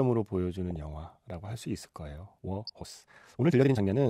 보여주는 영화라고 할 수 있을 거예요. 워호스. 오늘 들려드린 장면은